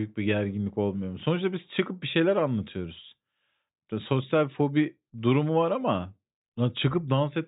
büyük bir gerginlik olmuyor mu? Sonuçta biz çıkıp bir şeyler anlatıyoruz. İşte sosyal fobi durumu var ama çıkıp dans